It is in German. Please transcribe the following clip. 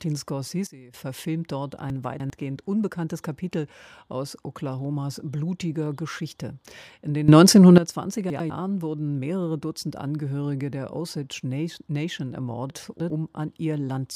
Scorsese verfilmt dort ein weitgehend unbekanntes Kapitel aus Oklahomas blutiger Geschichte. In den 1920er Jahren wurden mehrere Dutzend Angehörige der Osage Nation ermordet, um an ihr Land